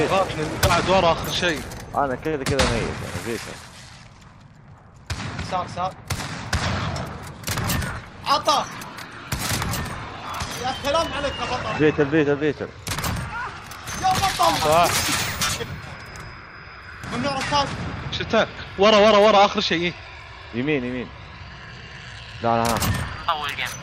خاف قاعد ورا اخر شيء انا كذا كذا ميت انا جيت صار صار عطا يا سلام عليك يا بطل فيتر فيتر بيتر يا بطل صح آه. ورا صار شتاك ورا ورا ورا اخر شيء إيه. يمين يمين لا لا